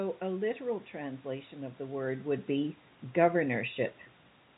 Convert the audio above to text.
a literal translation of the word would be "governorship".